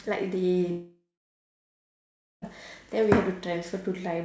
like they then we have to transfer to